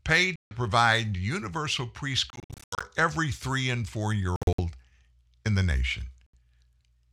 pay provide universal preschool for every three and four year old in the nation.